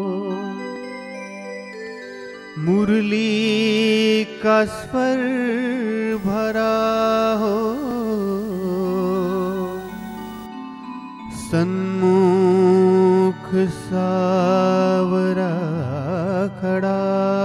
मुरली का स्वर भरा हो सन सावरा खड़ा